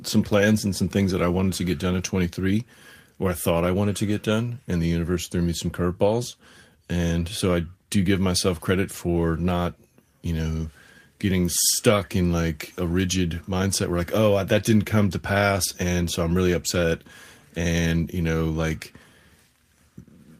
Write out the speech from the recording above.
some plans and some things that I wanted to get done at 23, or I thought I wanted to get done, and the universe threw me some curveballs, and so I do give myself credit for not, you know, getting stuck in like a rigid mindset. where like, oh, that didn't come to pass, and so I'm really upset, and you know, like